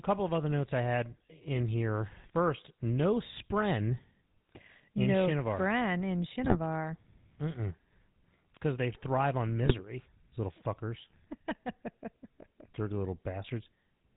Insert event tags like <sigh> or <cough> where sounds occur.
couple of other notes I had in here. First, no spren in no Shinovar. spren in Shinovar. mm Because they thrive on misery, these little fuckers. <laughs> Dirty little bastards.